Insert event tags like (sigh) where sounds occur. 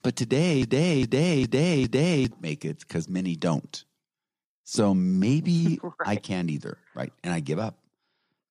but today make it because many don't so maybe (laughs) right. i can't either right and i give up